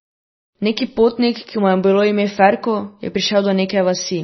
Neki potnik, ki mu je bilo ime Ferko, je prišel do neke vasi.